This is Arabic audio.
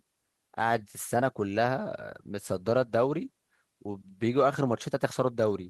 قاعد السنه كلها آه، متصدره الدوري وبيجوا اخر ماتشات هتخسروا الدوري